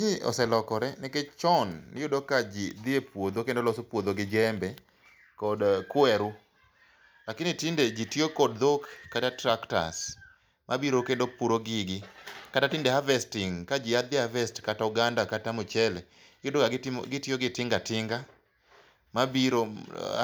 oselokore, nikech chon niyudo ka ji dhi e puodho, kendo loso puodho gi jembe kod kwer, lakini tinde ji tiyo kod dhok kod tractors mabiro kendo puro gigi, kata tinde harvesting ka ji dhi harvest kata oganda, kata mchele, iyudo ka gitimo, gitiyo gi tingatinga, mabiro